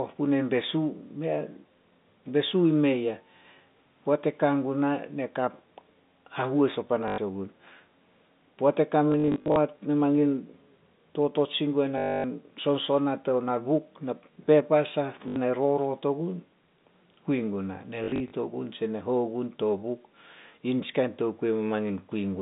punai besu. Besu i mei ah, poat e ka guna, ne ka hahois o panas ogun. Poat e kame nin poat, na mangin totot sin gue na soson a tin na buk, pepa, sah bai na roroot ogun, kui guna. Ne riit ogun tse na hou gun to buk, yi nitsi kain tokui kui